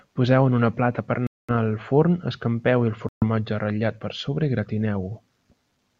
Poseu-ho en una plata per a anar al forn, escampeu-hi el formatge ratllat per sobre i gratineu-ho.